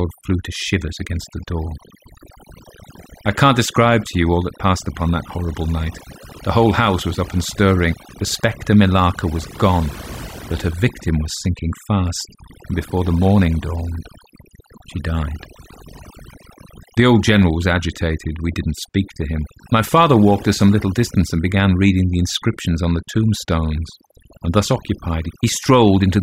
flew to shivers against the door. I can't describe to you all that passed upon that horrible night. The whole house was up and stirring. The spectre Millarca was gone, but her victim was sinking fast, and before the morning dawned, she died. The old general was agitated. We didn't speak to him. My father walked to some little distance and began reading the inscriptions on the tombstones. And thus occupied, he strolled into